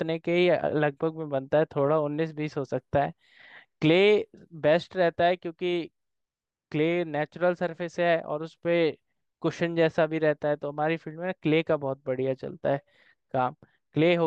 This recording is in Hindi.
उतने के ही लगभग में बनता है थोड़ा उन्नीस बीस हो सकता है क्ले बेस्ट रहता है क्योंकि क्ले नेचुरल सरफेस है और उस पे कुशन जैसा भी रहता है तो हमारी फील्ड में क्ले का बहुत बढ़िया चलता है काम क्ले हो